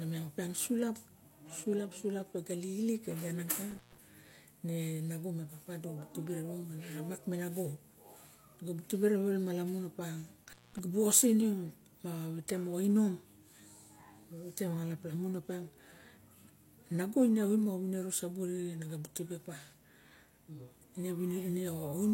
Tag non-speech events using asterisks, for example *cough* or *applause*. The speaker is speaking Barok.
nemiang sulap sulap meang e ga lixilik *noise* arago me papa dipuk tibe rawia me ramak me nago dibu tibe ravio mala opa wite mosxa mom lamun opiang nago ine oin maxa winiro sabu rixen opiang